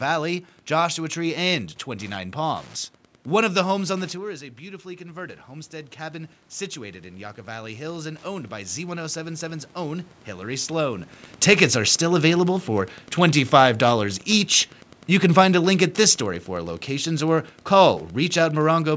Valley, Joshua Tree, and 29 Palms. One of the homes on the tour is a beautifully converted homestead cabin situated in Yucca Valley Hills and owned by Z1077's own Hillary Sloan. Tickets are still available for $25 each. You can find a link at this story for locations or call Reach Out Morongo